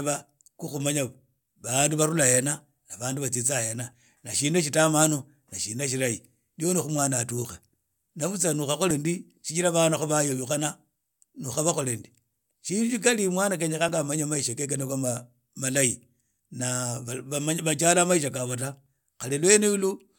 ba arhebea bandu barhula hen ana bana batsitsa hena na shina shitamanu na shina tsilahi ndio khu mwana adukha na butsa khu ni ukhakhole ndina chijira khu banak hu bayuyukhana ni ukabakhole ndi shi ligeri mwana khenya amaye maisha khekhe khabe malahi naa bamanyi bajala maisha khabo ta khali lwene yilu